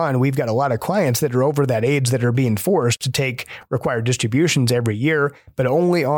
on, we've got a lot of clients that are over that age that are being forced to take required distributions every year, but only